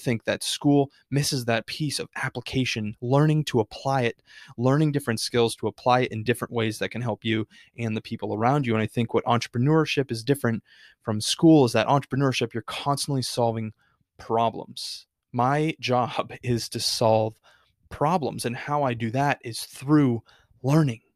think that school misses that piece of application learning to apply it learning different skills to apply it in different ways that can help you and the people around you and i think what entrepreneurship entrepreneurship is different from school is that entrepreneurship, you're constantly solving problems. My job is to solve problems. And how I do that is through learning,